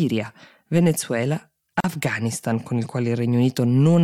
Siria, Venezuela, Afghanistan, con il quale il Regno Unito non